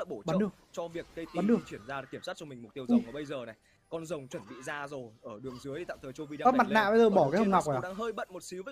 là bổ trợ cho việc cây tím di chuyển ra để kiểm soát cho mình mục tiêu rồng ở bây giờ này. Con rồng chuẩn bị ra rồi, ở đường dưới tạm thời Chovy đang mặt nạ bây giờ bỏ cái hồng ngọc rồi. À? Đang hơi bận một xíu với